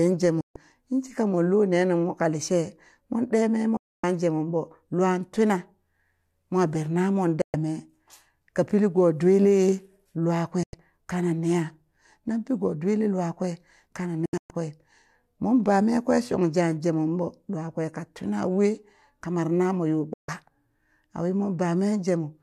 jemo yin shika monlo ne nung mo kalishe mon ɗe mee mon ban jemonɓo lwan twina mo ber na mon mee ka pili go dwili lwa kwe kana neha na pi go dwili lua kwe ka neha kwe mon ba me kwe shong ja jemonɓo lua kwe ka twina wee ka mar namo yo ɓaka awi mon ba men jemo